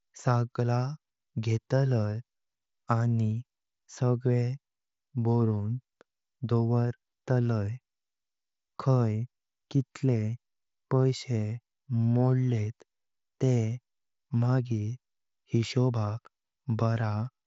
सगला घेटलैं आनी सगळे बारो थडवलां खाइ कितले पैशे मोड्लें ते मागीर हिसोबक बारा